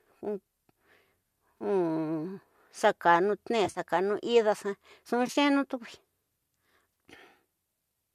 xa kana tine. Xa kani idanxa nxu xenu tubi.